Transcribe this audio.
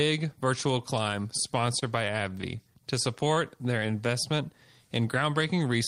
Big Virtual Climb, sponsored by AbbVie, to support their investment in groundbreaking